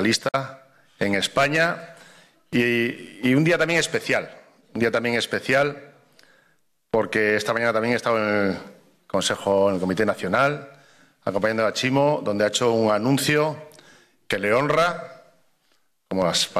socialista en España, y, un día también especial, un día también especial, porque esta mañana también he estado en el Consejo, en el Comité Nacional, acompañando a Chimo, donde ha hecho un anuncio que le honra como las